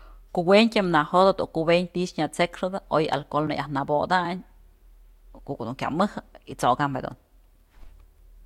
Ku'u wentyë na'a jodëp o ko'o wëntyë ti'inya t'sëkxëdë oy alcohol nëyaj nëbodayn o ko'o dunkya mëjë y t'sokambë jedun.